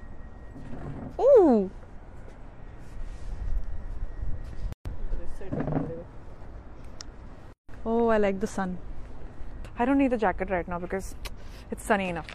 Ooh. Oh, I like the sun. I don't need the jacket right now because it's sunny enough,